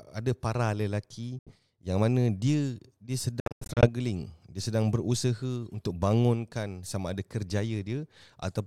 ada para lelaki yang mana dia dia sedang struggling dia sedang berusaha untuk bangunkan sama ada kerjaya dia ataupun